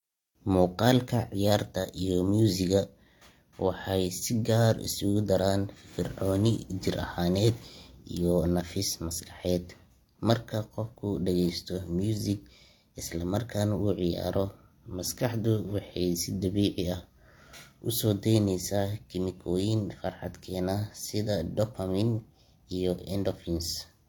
Muuqaalka ciyaarta iyo muusiggu waxay si gaar ah isugu daraan firfircooni jir ahaaneed iyo nafis maskaxeed. Marka qofku dhagaysto muusig isla markaana uu ciyaaro, maskaxdu waxay si dabiici ah u soo deyneysaa kiimikooyin farxad keena sida dopamine iyo endorphins,